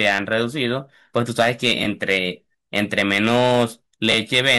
han reducido, pues tú sabes que entre, entre menos leche